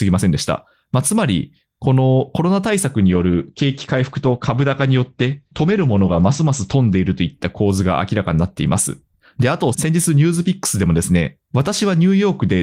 ぎませんでした。まあ、つまり、このコロナ対策による景気回復と株高によって、止めるものがますます飛んでいるといった構図が明らかになっています。で、あと先日ニュースピックスでもですね、私はニューヨークで